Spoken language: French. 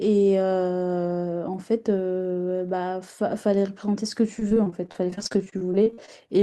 Et euh, en fait, euh, bah, fa- fallait représenter ce que tu veux, en fait, fallait faire ce que tu voulais. Et